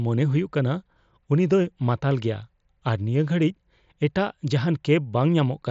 ᱢᱚᱱᱮ ᱦᱩᱭᱩᱜ ᱠᱟᱱᱟ ᱩᱱᱤ ᱫᱚᱭ ᱢᱟᱛᱟᱞ ᱜᱮᱭᱟ ᱟᱨ ᱱᱤᱭᱟᱹ ᱜᱷᱟᱹᱲᱤᱡ ᱮᱴᱟᱜ ᱡᱟᱦᱟᱱ ᱠᱮᱵ ᱵᱟᱝ ᱧᱟᱢᱚᱜ